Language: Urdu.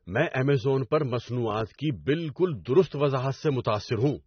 میں ایمیزون پر مصنوعات کی بالکل درست وضاحت سے متاثر ہوں۔